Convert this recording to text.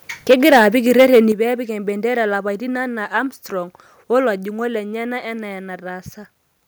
Kegira apik ireteni pepik embendera lapaitin anaa Armstrong wolajungok lenyena ana enatasa.